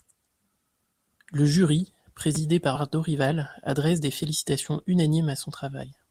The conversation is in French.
Le jury, présidé par Dorival, adresse des félicitations unanimes à son travail.